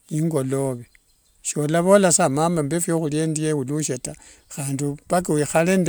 solavolasa mama mbe fwahulia endie ulukhe taa. Handi mpaka wikhale nende